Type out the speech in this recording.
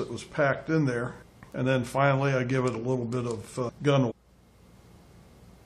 that was packed in there. And then finally I give it a little bit of uh, gun